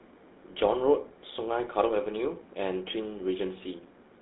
John Road Sungei Kadut Avenue and Twin Regency